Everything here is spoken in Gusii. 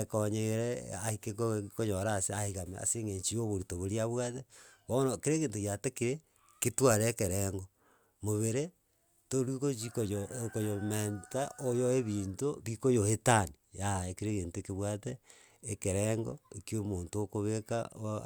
ekonye egere aike ko konyora ase aigame ase eng'encho ya oborito boria abwate, bono kera egento gitakire ketware ekerengo. Mobere tori gochi koyo- o koyomenta, oyoe ebinto bikoyoetani yaya, kera egento ekebwate ekerengo ekio omonto okobeka ooo